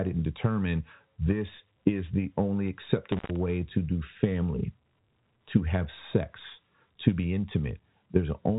and determined this is the only acceptable way to do family, to have sex, to be intimate. There's